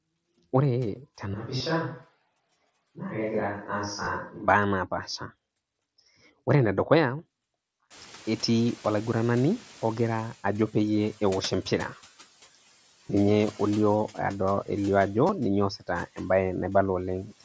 ore tena picha na kegira asa imba napaasha, ore ene dukuya eti olaigurani ongira ajo pee eosh empira. ninye olio ado ajo ninye oasita embae naibala oleng